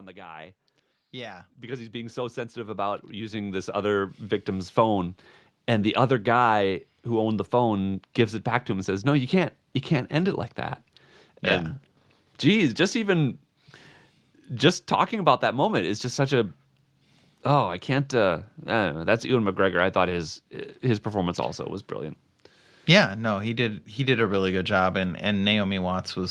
the guy yeah. Because he's being so sensitive about using this other victim's phone. And the other guy who owned the phone gives it back to him and says, No, you can't you can't end it like that. Yeah. And geez, just even just talking about that moment is just such a oh, I can't uh I know, that's Ewan McGregor. I thought his his performance also was brilliant. Yeah, no, he did he did a really good job and and Naomi Watts was